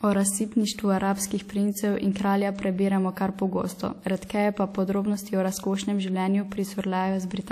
O razsipništvu arabskih princev in kralja prebiramo kar pogosto, redkeje pa podrobnosti o razkošnem življenju pricurljajo z